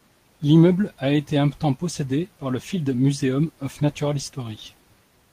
L'immeuble a été un temps possédé par le Field Museum of Natural History.